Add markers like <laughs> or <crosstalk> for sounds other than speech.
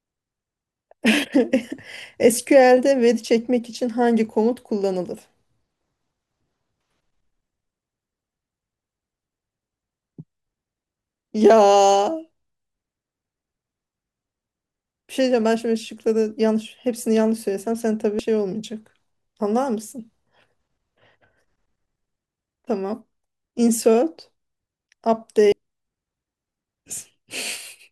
<laughs> SQL'de veri çekmek için hangi komut kullanılır? Ya bir şey diyeceğim ben şimdi şıkları yanlış hepsini yanlış söylesem sen tabii şey olmayacak. Anlar mısın? Tamam. Insert, update.